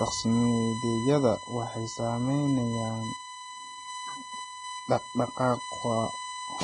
daaqsimeedyada waxaa saameynaya dhaqdhaqaaqa